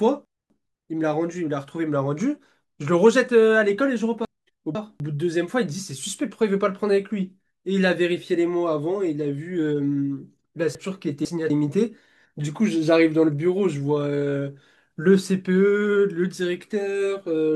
fois. Il me l'a rendu, il me l'a retrouvé, il me l'a rendu. Je le rejette euh, à l'école et je repars. Au bout de deuxième fois, il dit, c'est suspect, pourquoi il veut pas le prendre avec lui? Et il a vérifié les mots avant et il a vu euh, la signature qui était imitée. Du coup, je- j'arrive dans le bureau, je vois euh, le CPE, le directeur, euh,